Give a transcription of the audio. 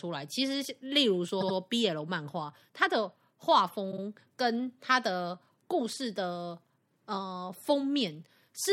出来。其实，例如说 BL 漫画，它的画风跟它的故事的呃封面，是